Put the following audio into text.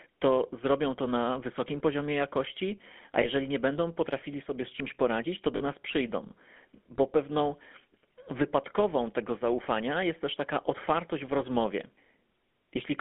to zrobią to na wysokim poziomie jakości, a jeżeli nie będą potrafili sobie z czymś poradzić, to do nas przyjdą, bo pewną wypadkową tego zaufania jest też taka otwartość w rozmowie. Jeśli